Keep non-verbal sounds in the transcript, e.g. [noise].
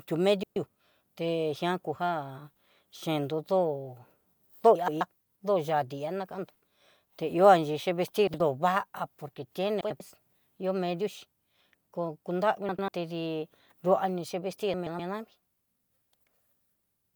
jat [hesitation] edió te jian kuja, chendo ndó, ndó ihá ndó yadii anakando, te ihá chexi vestir ndó vaá [hesitation] que tiene pues ihó medio xhí ko kunravina tedí duani chea vestir miná vi.